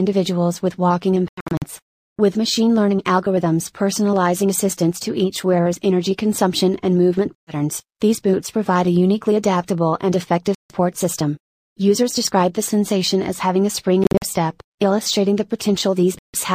individuals with walking impairments. With machine learning algorithms personalizing assistance to each wearer's energy consumption and movement patterns, these boots provide a uniquely adaptable and effective support system. Users describe the sensation as having a spring in their step, illustrating the potential these boots have